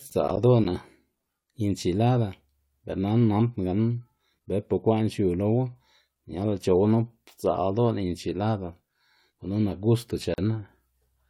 sdza'l ldo'ná inchilada ber nana nandná gan bepekwa'n xiu lowa, ñala c̲h̲ownu sdza'l ldo'ná enchilado gunu nak gusto chenná.